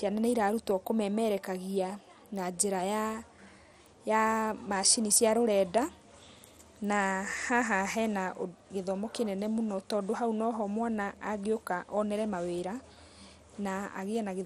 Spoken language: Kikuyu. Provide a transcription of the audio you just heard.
Ciana nĩ irarutwo kũmemerekagia na njira ya, ya macini cia rũrenda. Na haha hena gĩthomo kĩnene mũno tondũ hau no ho mwana angĩũka onere mawĩra, na agĩe na